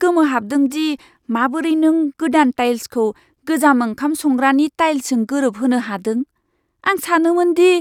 गोमोहाबदों दि माबोरै नों गोदान टाइल्सखौ गोजाम ओंखाम संग्रानि टाइल्सजों गोरोबहोनो हादों। आं सानोमोन दि